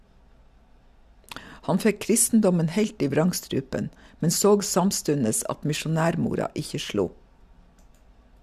Han fekk kristendommen heilt i vrangstrupen, men såg samstundes at misjonærmora ikkje slo.